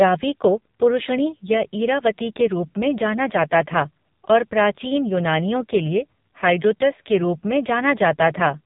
रावी को पुरुषणी या इरावती के रूप में जाना जाता था और प्राचीन यूनानियों के लिए हाइड्रोटस के रूप में जाना जाता था।